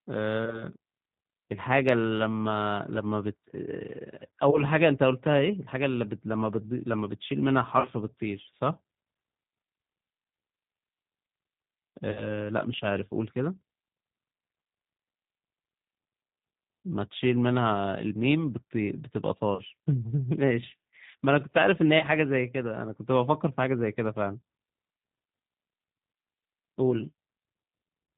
أه الحاجة اللي لما لما بت أه أول حاجة أنت قلتها إيه؟ الحاجة اللي بت... لما بت... لما بتشيل منها حرف بتطير صح؟ أه لا مش عارف قول كده ما تشيل منها الميم بتطي... بتبقى طار ماشي ما أنا كنت عارف إن هي حاجة زي كده أنا كنت بفكر في حاجة زي كده فعلا قول